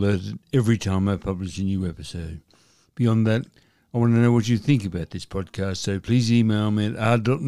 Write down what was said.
alerted every time I publish a new episode. Beyond that, I want to know what you think about this podcast, so please email me at r.mclean,